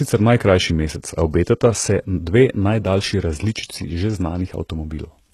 sicer najkrajši mesec, a obetata se dve najdaljši različici že znanih avtomobilov.